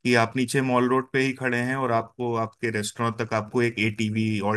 कि आप नीचे मॉल रोड पे ही खड़े हैं और आपको आपके रेस्टोरेंट तक आपको एक एटीवी ऑल